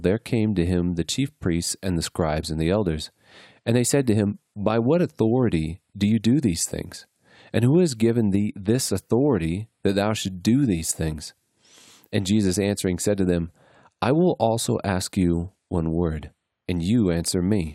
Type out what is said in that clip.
there came to him the chief priests and the scribes and the elders. And they said to him, By what authority do you do these things? And who has given thee this authority that thou should do these things? And Jesus answering said to them, I will also ask you one word, and you answer me,